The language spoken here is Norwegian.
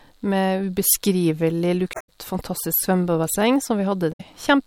Med ubeskrivelig luksus et fantastisk svømmebasseng, så vi hadde